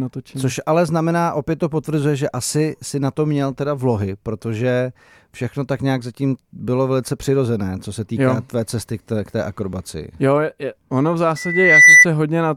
na to, Což ale znamená, opět to potvrzuje, že asi si na to měl teda vlohy, protože všechno tak nějak zatím bylo velice přirozené, co se týká jo. tvé cesty k té, k té akrobaci. Jo, je, ono v zásadě, já jsem se hodně